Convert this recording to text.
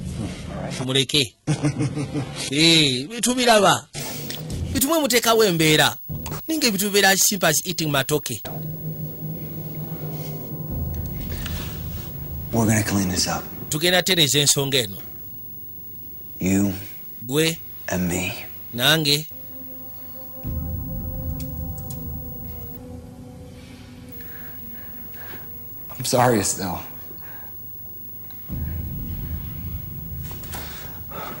hmm, muleke eh, tubiraba bitumwe muteekawo embeera ninga ebitu bibeera simple as eating matoke gwe nange I'm sorry, Estelle.